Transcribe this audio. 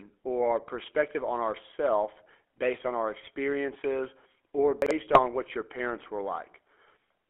or perspective on ourself based on our experiences or based on what your parents were like.